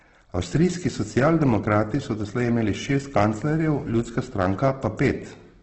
Avstrijski socialdemokrati so doslej imeli šest kanclerjev, ljudska stranka pa pet.